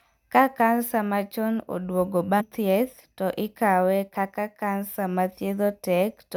Ka kansa machon oduogo bang' thieth to ikawe kaka kansa mathiedho tek to